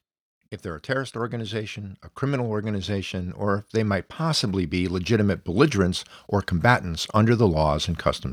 if they're a terrorist organization, a criminal organization, or if they might possibly be legitimate belligerents or combatants under the laws and customs